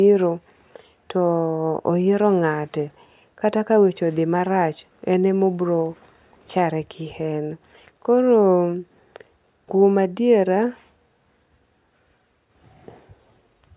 obiro too oyiero nga'te kata ka weche othi marach en ama obiro chare kien , koro kuom adiera